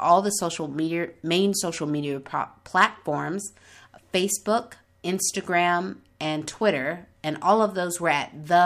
all the social media, main social media pro- platforms Facebook, Instagram, and Twitter. And all of those were at